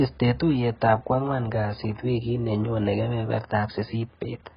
Istee tuiyetap kwang'an kasit wikit nenyone kebebertap sisit bet.